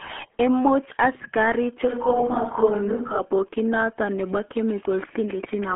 Imuch asikarik chekopokoni kobokyinoton nebo chemicals kidechi